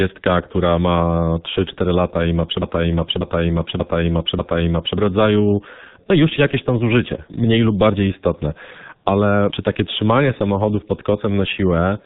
która ma 3-4 lata i ma przebieg rodzaju, no już jakieś tam zużycie, mniej lub bardziej istotne ale czy takie trzymanie samochodów pod kocem na siłę,